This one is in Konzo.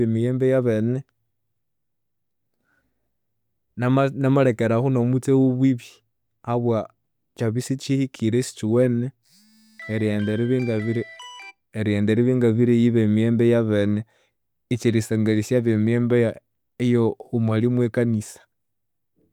emiyembe yabene, nama namalekerahu nomutse owobwibi, ahabwa kyabya isikyihikire isiskyuwene erighenda eribya ingabiriyiba emiyembe yabene. Ekyerisangalisya yabya emiyembe eyomuhalimu owe kanisa.